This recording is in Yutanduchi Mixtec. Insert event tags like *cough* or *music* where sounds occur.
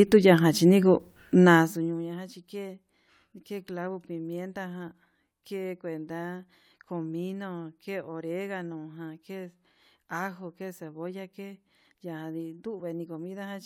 frito ya'a jan keniku naxuu ñuna chike'e, ke clavo pimienta ján ke cuenta comino *unintelligible* oreganó jan ke ajo ke cebolla ke yandii tu ke ni comida ya